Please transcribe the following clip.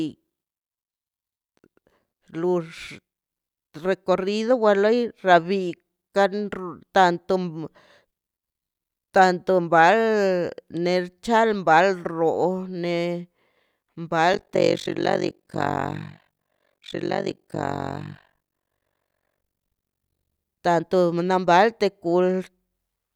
lux re corrido wa loi rabikan rtanto tanto bal nel cha ban rro ne baltex xnaꞌ diikaꞌ xinladika da to balde kul